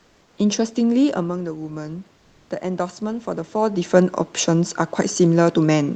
interestingly among the women the endorsement for the four different options are quite similar to men